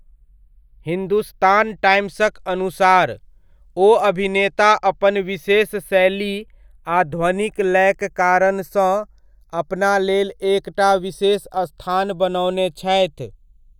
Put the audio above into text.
हिंदुस्तान टाइम्सक अनुसार, ओ अभिनेता अपन विशेष शैली आ ध्वनिक लयक कारणसँ अपना लेल एक टा विशेष स्थान बनओने छथि।